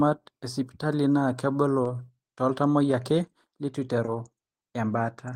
temat e siitali na kebolo toltamoyia ake letu iteru embaata.